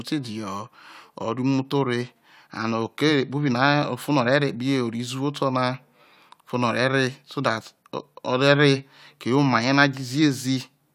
ote dibo ho̠ o̠ re umutho ore and yo ogbere o re kpobino u fo noo re re izuwo oto na u fono o̠ re̠ re̠ so that oma ne̠ na rejo ziezi so